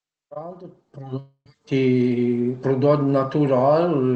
Ën duvrant prodotti prudot natural